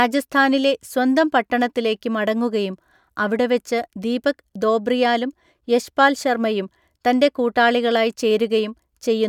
രാജസ്ഥാനിലെ സ്വന്തം പട്ടണത്തിലേക്ക് മടങ്ങുകയും അവിടെവെച്ച് ദീപക് ദോബ്രിയാലും യശ്പാൽ ശർമ്മയും തൻ്റെ കൂട്ടാളികളായി ചേരുകയും ചെയ്യുന്ന